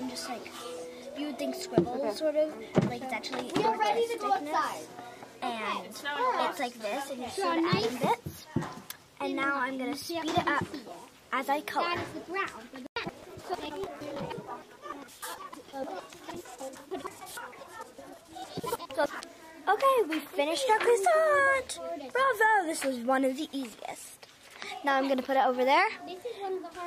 in just like you would think scribbles okay. sort of like it's actually we are ready to go outside. And okay. it's, it's like this, and you sort of adding bits. And now I'm gonna speed it up as I color. Okay, we finished our croissant. Bravo, this was one of the easiest. Now I'm going to put it over there.